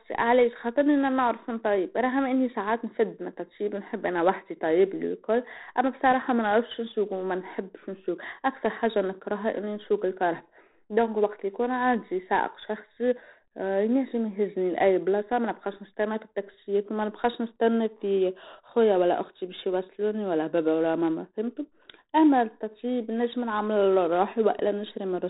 علاش، علاخاطر أنا نعرف نطيب، الأهم أني ساعات تنفد نحب أنا واحد يطيبلي والكل، أما بصراحه ما نعرفش نسوق وما نحبش نسوق، أكثر حاجه نكرهها أني نسوق الكرهبه، إذن وقت اللي يكون عندي سائق شخصي ينجم يهزني لأي بلاصه ما نبقاش نستنى في الطاكسيات وما نبقاش نستنى في خويا ولا أختي باش يوصلوني ولا بابا ولا ماما، فهمتو، أما التطييب نجم نعمللو روحي وإلا نشري من